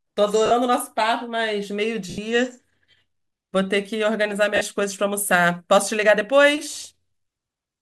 Tô adorando o nosso papo, mas meio-dia vou ter que organizar minhas coisas para almoçar. Posso te ligar depois?